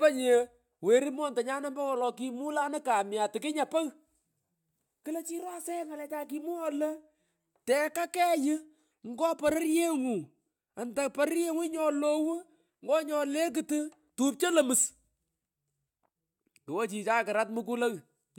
nye weru mantonyan ompowolo kimulanugh kame pogh klo chi rosee ngalechay kikmwaghoy lo teka kegh juuh ngo pororyengu onto pororyengu nyolow ouch ngo nyolekut tupcho lomus mmch kuwo chichay kurat mkulow